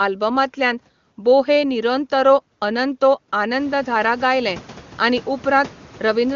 आल्बमांतल्यान बोहे निरोंतरो अनंतो आनंदधारा गायलें, आनी उपरांत रवींद्रनाथ